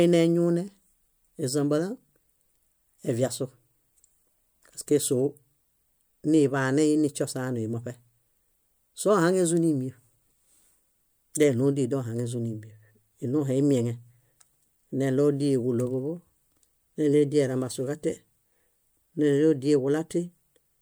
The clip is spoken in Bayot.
moini eñuune, ézambala, eviasu, paske sóo niḃanei niśosaanui muṗe. Sohaŋezuni ímieṗ. Deɭũ díi, dohaŋezuni ímieṗ. Iɭũhe imieŋe: neɭo díi kúɭoḃoḃo, neɭo díie erambasuġate, neɭo díie kulati,